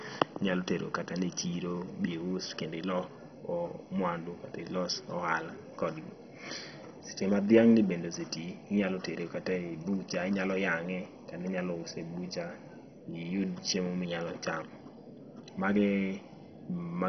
inyalo tero kata e chiro bius kendo ilok mwandu kata ilos ohala kodgi. Seche ma dhiang' ni bende oseti, inyalo tere kata e butcher, inyalo yang'e, kendo inyalo uso e butcher iyud chiemo minyalo chamo. Mago